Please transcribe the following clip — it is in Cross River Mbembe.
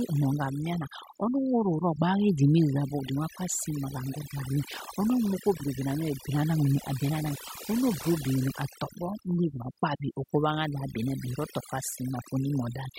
onong ha miana onong ororoh b gbahe iddik mi zi zi ha bo oddihk mha kwa si mha kam hohaeh onong okho binah, binahe nanghumeh onbro obheno uttohk buk anaanghi igbmogkpabi okho manghe bi khiro ttohk fha si ma phe onimo dami